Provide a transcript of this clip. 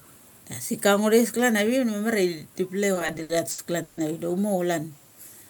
Asik a ngu theis klan avik da mamar a thi plek ia tha tes klan avik aumor chalan.